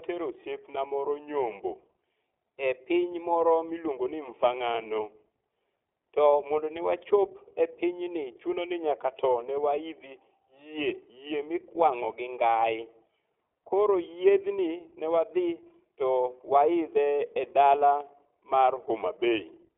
watero osiepna moro nyombo e piny moro miluongo ni Mfangano. To mondo ne wachop e pinyni chuno ni nyaka to ne waidhi yie. Yie mikwang'o gi ngai. Koro yiedhni ne wadhi to wa idhe e dala mar Homa Bay.